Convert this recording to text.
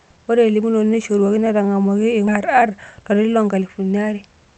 Ore elimunoto naishoruaki netang'amuaki eing'ua IIRR tolari loo nkalifuni aare.